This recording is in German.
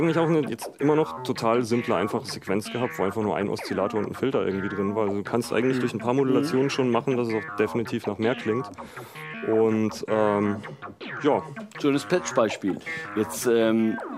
eigentlich auch eine jetzt immer noch total simple, einfache Sequenz gehabt, wo einfach nur ein Oszillator und ein Filter irgendwie drin war. Also du kannst eigentlich mhm. durch ein paar Modulationen schon machen, dass es auch definitiv nach mehr klingt. Und ähm, ja. Schönes Patch-Beispiel. Jetzt ähm,